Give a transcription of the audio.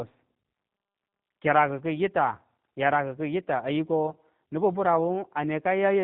keraku yita yaraku yita a yi ko nibu buramu aneka ya